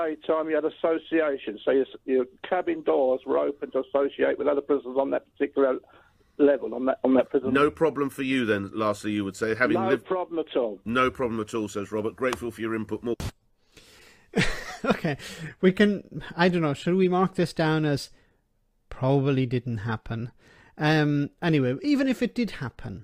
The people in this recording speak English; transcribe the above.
daytime you had association, so your, your cabin doors were open to associate with other prisoners on that particular level on that on that prison. No problem for you then, lastly, you would say having no lived... problem at all. No problem at all, says Robert. Grateful for your input. More okay, we can. I don't know. Should we mark this down as probably didn't happen? Um, anyway, even if it did happen,